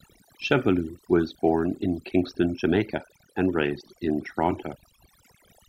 Chevolleau was born in Kingston, Jamaica, and raised in Toronto.